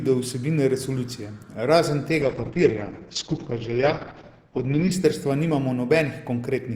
do vsebine resolucije: "Razen tega papirja, skupka želja, od ministrstva nimamo nobenih konkretnih